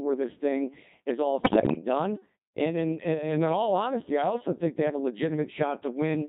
this thing is all said and done. And in, and in all honesty, I also think they have a legitimate shot to win